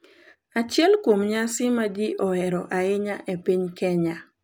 Achiel kuom nyasi ma ji ohero ahinya e piny Kenya